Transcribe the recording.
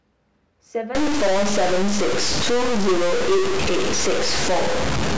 seven four seven six two zero eight eight six four